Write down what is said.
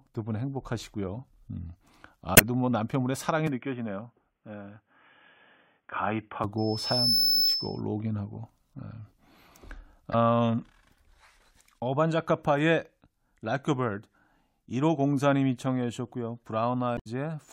두 분 행복하시고요. 음. 아, 그래도 뭐 남편분의 사랑이 느껴지네요. 예. 가입하고 사연 남기시고 로그인하고. 예. 어, 음, 어반 자카파의 Like a Bird 1호 공사님이 청해 주셨고요. 브라운 아이즈의